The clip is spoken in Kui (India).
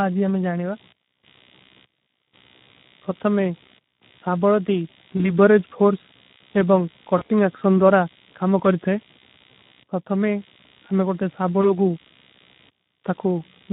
ଆଜୀ ହମେଂ ଜାନେଵା ପ୍ରତମେ ସାବଲୋ ତୀ ଲିବରେଜ ଫୋର୍ସ ଏବଂଗ କୋଟିଂଗ। ଅକ୍ଶନ ଦୋରା କାମ କରେତେ ହୈଂ ପ୍ରତମେ ହମେଂ ଗୋଟେ ସାବଲୋ କୋ ତକୋ।